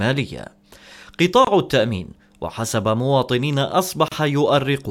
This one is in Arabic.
مالية. قطاع التأمين وحسب مواطنين أصبح يؤرقهم،